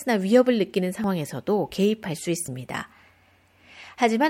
위협을 느끼는 상황에서도 개입할 수 있습니다. 하지만